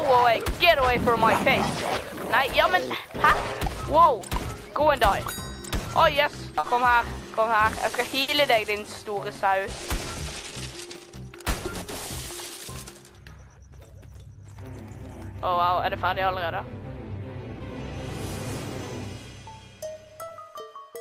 away, get away from my face. Nei, ja, men, hæ? Wow, go and die. Å, oh, yes, kom her, kom her. Jeg skal heale deg, din store sau. Å, oh, wow, er det ferdig allerede?